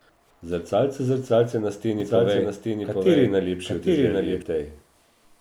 Zrcalce, zrcalce na steni, povej, kateri najlepši v deželi je tej...